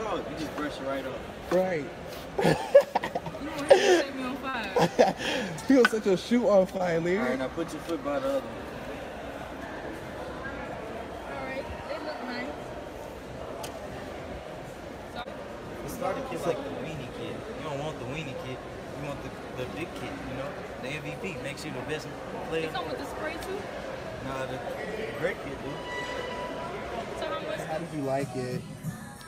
blog. You just brush it right off. Right. He'll set your shoe on fire, Larry. Alright, now put your foot by the other one. Alright, they look nice. started like the weenie kid. You don't want the weenie kid want the, the big kid, you know? The MVP makes you the best player. He come with the spray too? Nah, the, great kid do. So how much? How did you like it?